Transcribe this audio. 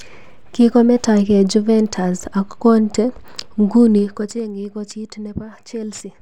Kikometokei Juventus ak Conte nguni kochengei kochit nebo Chelsea.